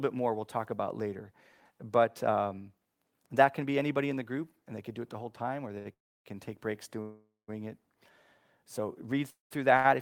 bit more we'll talk about later. But um, that can be anybody in the group, and they could do it the whole time, or they can take breaks doing it. So read through that if